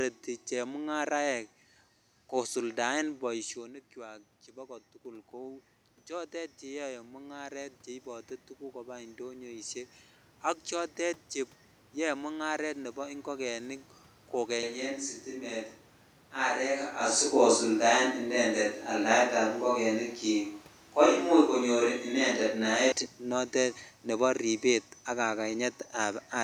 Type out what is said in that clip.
chemongaraej josuldaen boishonik chwak kou chotet cheyoe mungaret cgeibote tuguk koba indinyoishek ak chotet cheyo mongaret chebo ingogenik kokenyen sitimet arek asikosuldaen inended alsaet ab ingogenik chik ko imuch konyor ingogenik naet nebo rebet ak kakantet ab